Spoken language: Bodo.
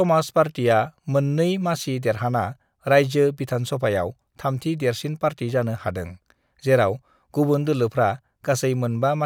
समाज पार्टीआ मोन 2 मासि देराहाना राज्यो विधानसभायाव थामथि देरसिन पार्टी जानो हादों, जेराव गुबुन दोलोफ्रा गासै मोन 5